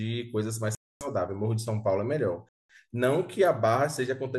de coisas mais saudáveis. Morro de São Paulo é melhor. Não que a Barra seja